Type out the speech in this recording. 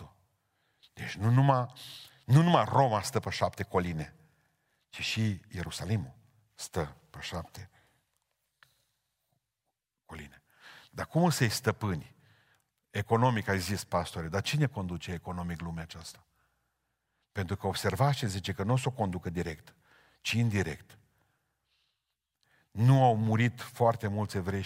Deci nu numai, nu numai Roma stă pe șapte coline, ci și Ierusalimul stă pe șapte coline. Dar cum o să-i stăpâni Economic, ai zis, pastore, dar cine conduce economic lumea aceasta? Pentru că observați ce zice că nu o să o conducă direct, ci indirect. Nu au murit foarte mulți evrei